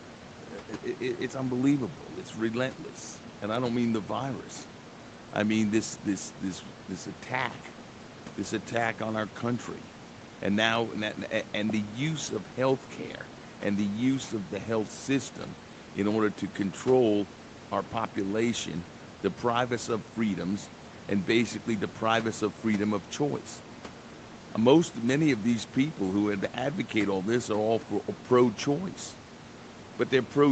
it's unbelievable. It's relentless, and I don't mean the virus. I mean this this this this attack, this attack on our country, and now and the use of health care and the use of the health system in order to control our population, deprive us of freedoms, and basically deprive us of freedom of choice. Most many of these people who advocate all this are all for pro-choice but they're pro